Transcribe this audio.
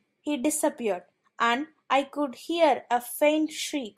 he disappeared, and I could hear a faint shriek